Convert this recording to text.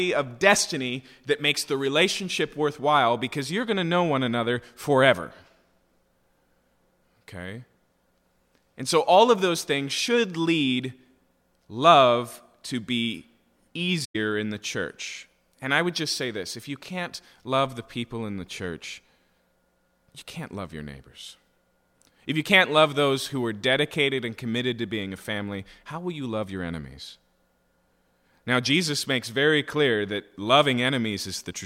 of destiny that makes the relationship worthwhile because you're going to know one another forever. Okay? And so all of those things should lead love to be easier in the church. And I would just say this if you can't love the people in the church, you can't love your neighbors. If you can't love those who are dedicated and committed to being a family, how will you love your enemies? Now, Jesus makes very clear that loving enemies is the